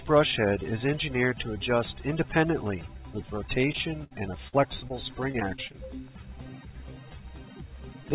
brush head is engineered to adjust independently with rotation and a flexible spring action.